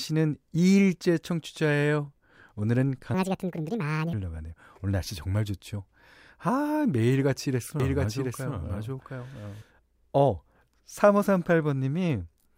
씨는 2일째 청취자예요. 오늘은 강아지 같은 구름들이 많이 흘러가네요. 오늘 날씨 정말 좋죠. 아, 매일같이 일했으면 얼마나 좋을까요? 어, 어 3538번님이,